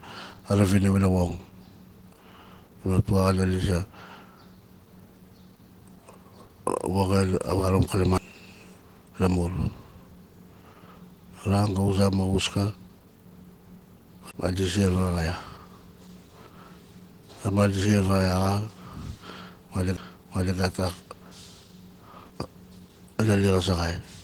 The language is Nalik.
a ravin iwana woxan kunaa tua xa na liz woxin a waraam kanaa lamur a ran ga uza maaxus ka ga madi ziar vaaraxai ya ma madi ziar vaaraxai ya xa madi gat a naalik a zaxai